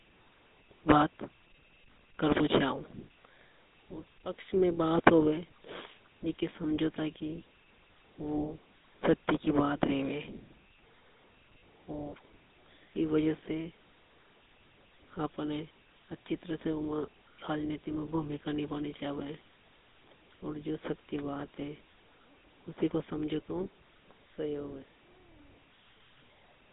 बात करबो चाव। और पक्ष में बात होवे जीकी समझौता की वो सत्य की बात रेवे और ई वजह से हमें उमे राजनीति में अच्छी तरह से भूमिका निभानि चावे। और जो सत्य बात हे उसी को समझौतो सही होवे।